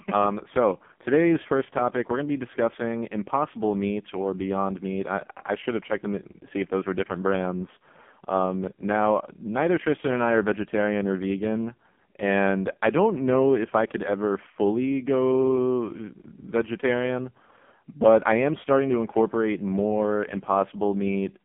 um, so today's first topic, we're going to be discussing Impossible Meat or Beyond Meat. I, I should have checked them see if those were different brands. Um, now, neither Tristan and I are vegetarian or vegan, and I don't know if I could ever fully go vegetarian. But I am starting to incorporate more impossible meat